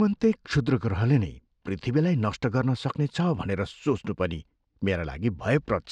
घुमन्ते क्षुद्रग्रहले नै पृथ्वीलाई नष्ट गर्न सक्नेछ भनेर सोच्नु पनि मेरा लागि भयप्रद